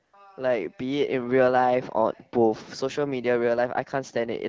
like be it in real life or both social media real life I can't stand it